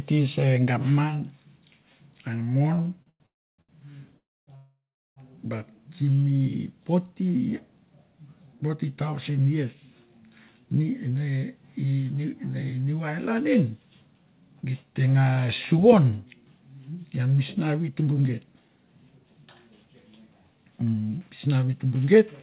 titir se gapman ang mon, bat simi poti tausen years ne ni ne ni ne i niu ailan in geit teng nga suvon ian mi sinavi tumbu geit umm sinavi tumbu geit.